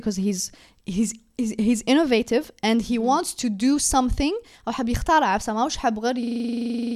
because he's he's he's, he's innovative and he mm. wants to do something او حاب يخترع بسما وش حاب غير